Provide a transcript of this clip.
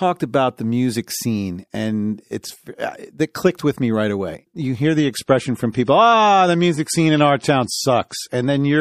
talked about the music scene, and it's uh, that clicked with me right away. You hear the expression from people, "Ah, the music scene in our town sucks," and then